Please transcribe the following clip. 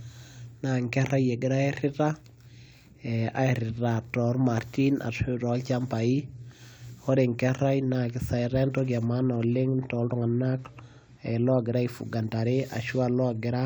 naa nkerai egirae aerita. aerita toormartin ashu aa toolchampai, ore nkerai netaa entoki e maana oleng tooltunganak loogira aifuga ntare ashu aa loosita